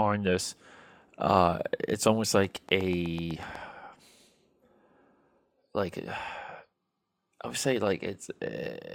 on this, uh, it's almost like a, like, I would say like it's uh,